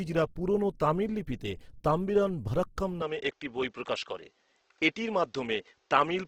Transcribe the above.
পুরনো তামিল লিপিতে ‘তম্বিরান ভনকখম’ নামে একটি বই প্রকাশ করে। এটির মাধ্যমে তামিল